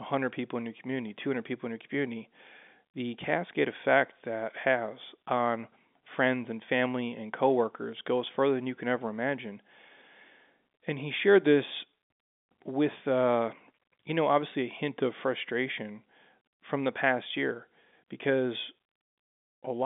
100 people in your community, 200 people in your community, the cascade effect that has on friends and family and coworkers goes further than you can ever imagine. And he shared this with, uh, you know, obviously a hint of frustration from the past year because a lot